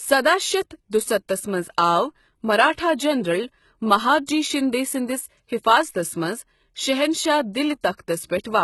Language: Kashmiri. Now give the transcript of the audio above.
سداہ شتھ دُستتھس منز آو مراٹھا جنرل مہادجی شندے سندِس حفاظتس منز شہنشاہ دِلہِ تختس پیٹھ